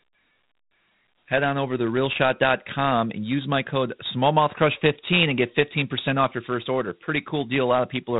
Head on over to reelshot.com and use my code smallmouthcrush15 and get 15% off your first order. Pretty cool deal. A lot of people